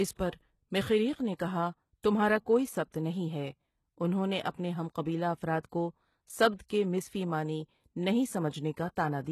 اس پر مخیریق نے کہا، تمہارا کوئی سبت نہیں ہے انہوں نے اپنے ہم قبیلہ افراد کو سبت کے مضفی معنی نہیں سمجھنے کا طعنہ